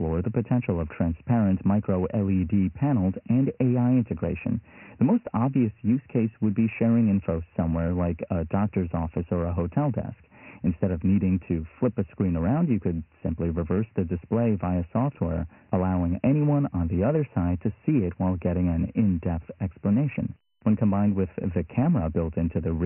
the potential of transparent micro LED panels and AI integration. The most obvious use case would be sharing info somewhere like a doctor's office or a hotel desk. Instead of needing to flip a screen around, you could simply reverse the display via software, allowing anyone on the other side to see it while getting an in depth explanation. When combined with the camera built into the